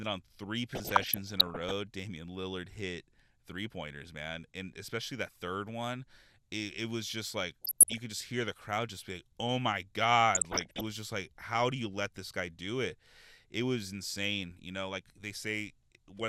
then on three possessions in a row, Damian Lillard hit three pointers, man, and especially that third one, it, it was just like you could just hear the crowd just be like, "Oh my god!" Like it was just like, "How do you let this guy do it?" It was insane, you know. Like they say, what's